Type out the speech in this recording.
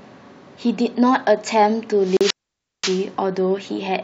he did not attempt to although he had